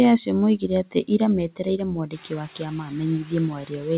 acio moigire atĩ ira maretereire mwandĩki wa kĩama amenyithie mwaria wendi